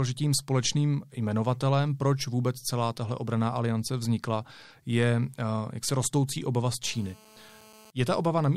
že tím společným jmenovatelem, proč vůbec celá tahle obraná aliance vznikla, je eh, jak se rostoucí obava z Číny. Je ta obava na